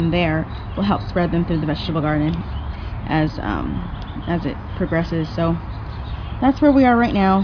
there will help spread them through the vegetable garden as um, as it progresses so that's where we are right now